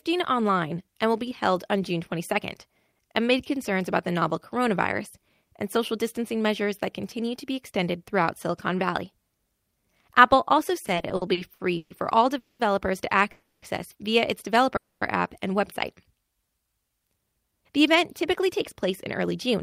shifting online and will be held on June 22nd, amid concerns about the novel coronavirus and social distancing measures that continue to be extended throughout Silicon Valley. Apple also said it will be free for all developers to access via its developer app and website. The event typically takes place in early June,